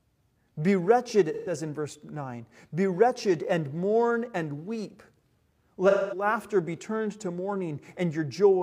Be wretched, it says in verse 9. Be wretched and mourn and weep. Let laughter be turned to mourning and your joy